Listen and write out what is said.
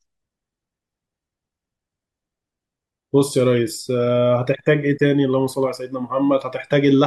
بص يا ريس آه، هتحتاج ايه تاني اللهم صل على سيدنا محمد هتحتاج اللحمه